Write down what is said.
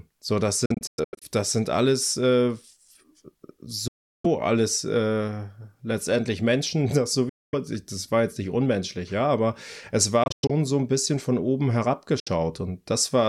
So, das sind, äh, das sind alles äh, sowieso alles äh, letztendlich Menschen, das sowieso, das war jetzt nicht unmenschlich, ja, aber es war schon so ein bisschen von oben herabgeschaut und das war,